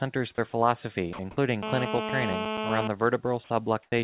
centers their philosophy, including clinical training, around the vertebral subluxation